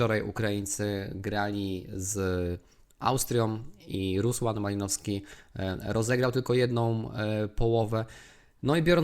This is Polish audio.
Wczoraj Ukraińcy grali z Austrią i Rusłan Malinowski rozegrał tylko jedną połowę. No i biorąc